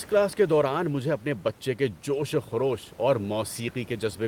class کے دوران مجھے اپنے بچے کے جوش و خروش اور موسیقی کے جذبے